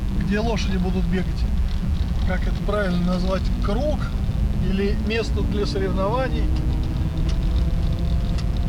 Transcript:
где лошади будут бегать. Как это правильно назвать? Круг или место для соревнований.